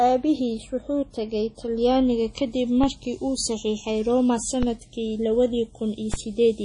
aabihiis, wuxuu u tegey Talyaaniga ka dib markii uu saxiixay Roma sanadkii lawadhi kun iyo sided